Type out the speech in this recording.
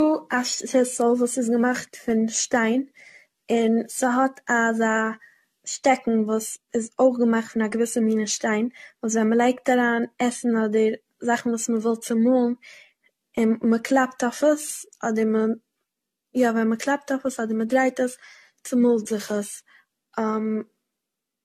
א ש- שיסל וואס איז געמאכט פון שטיין און ס'האט אזא שטעקן וואס איז אויך געמאכט פון א געוויסע מינע שטיין, וואס ווען מ'לייגט אריין עסן אדער זאכן וואס מ'וויל צומאלן און מ'קלאפט אויף עס אדער מ'- יא ווען מיקלאפט אויף עס אדער מ'דרייט עס צומאלט זיך עס